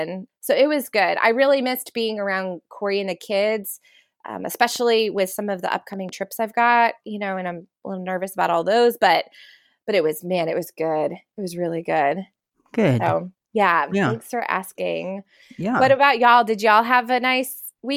And so it was good. I really missed being around Corey and the kids. Um, especially with some of the upcoming trips I've got, you know, and I'm a little nervous about all those, but but it was man, it was good. It was really good. Good. So, yeah, yeah. Thanks for asking. Yeah. What about y'all? Did y'all have a nice